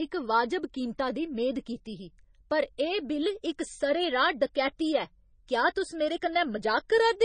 इक वाजब कीमता दी मेद कीती ही, पर एह् बिल इक सरेराह् डकैती ऐ! क्या तुस मेरे कन्नै मजाक करा'रदे